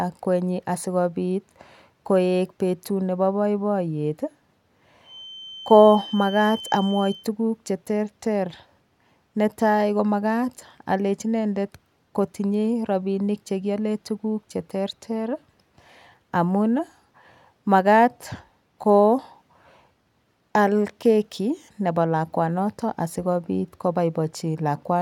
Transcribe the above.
lakwet nyin asikopit koek petut nepo boiboiyet ko makat amwaita tuguk cheterter netai komakat alechi inendet tinyei rapinik chekiale tuguk cheterter amun makat ko al keki nepo lakwet sikopit kopoipoichi lakwet